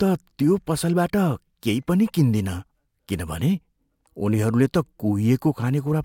त त्यो पसलबाट केही पनि किन्दिनँ, किनभने उनीहरूले त कुहिएको खानेकुरा